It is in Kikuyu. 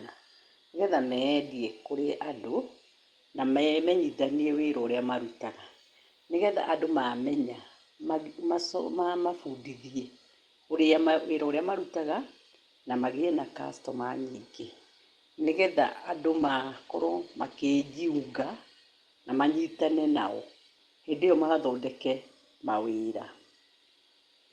nĩgetha meendie kũrĩ andũ, na memenyithanie wĩra ũrĩa marutaga, nĩgetha andũ mamenya, mamabundithie ũrĩa wĩra ũrĩa marutaga, na magĩe na customer nyingĩ, nĩgetha andũ makorwo makĩjiunga, na manyitane nao, hĩndĩ ĩyo mathondeke mawĩra.